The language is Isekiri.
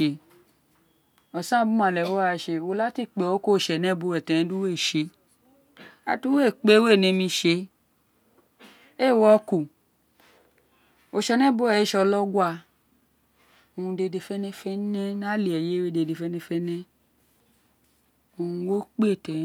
osaan br umale ti wo re gba tse wo la tr kpe oruko oritse nu we dr wo tse ira tr we kpe we ne mi tse oritsene nuwe owun re tsi ologua ní urun dede fenefene ní ní a leeyémè dede fénèfiẽńe owen wo kpe teren